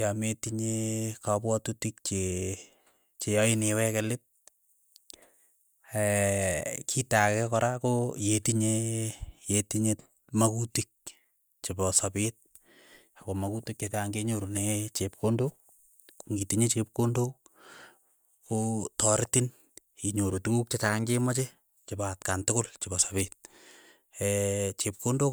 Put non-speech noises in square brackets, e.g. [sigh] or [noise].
yametinye kapwatutik che che ain iweke let, [hesitation] kita ake kora ko yetinye yetinye makutik chepo sapeet ako makutik che chang kenyorunee chepkondok, ko ng'tinye chepkondok ko taretin inyoru tukuk che chang che mache chepa atkan tukul chepa sapet, [hesitation] chepkondok